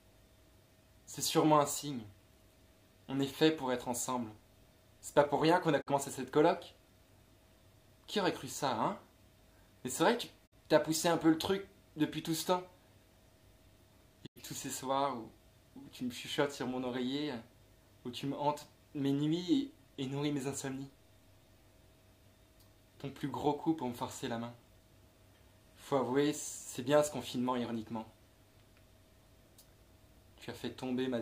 C'est sûrement un signe. On est fait pour être ensemble. C'est pas pour rien qu'on a commencé cette colloque. Qui aurait cru ça, hein Mais c'est vrai que t'as poussé un peu le truc depuis tout ce temps. Et tous ces soirs où, tu me chuchotes sur mon oreiller, où tu me hantes mes nuits et, et nourris mes insomnies. Ton plus gros coup pour me forcer la main. Faut avouer, c'est bien ce confinement ironiquement. Tu as fait tomber ma